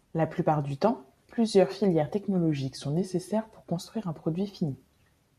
La plupart du temps, plusieurs filières technologiques sont nécessaires pour construire un produit fini.